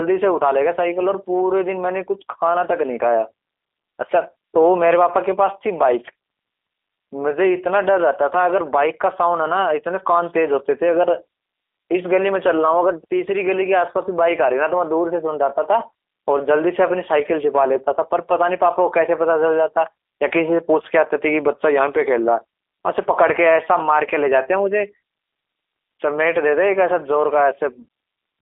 जल्दी से उठा ले गया साइकिल और पूरे दिन मैंने कुछ खाना तक नहीं खाया अच्छा तो मेरे पापा के पास थी बाइक मुझे इतना डर रहता था अगर बाइक का साउंड है ना इतने कान तेज होते थे अगर इस गली में चल रहा हूँ अगर तीसरी गली के आसपास भी बाइक आ रही ना तो मैं दूर से सुन जाता था और जल्दी से अपनी साइकिल छिपा लेता था पर पता नहीं पापा को कैसे पता चल जाता या किसी से पूछ के आते थे कि बच्चा यहाँ पे खेल रहा है और उसे पकड़ के ऐसा मार के ले जाते हैं मुझे चमेट देते एक ऐसा जोर का ऐसे